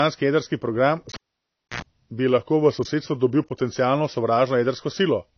iranski jedrski program, bi lahko v sosedstvu dobil potencialno sovražno jedrsko silo.